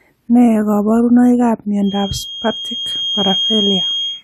Nee kaparunoik ap miondap spastic paraplegia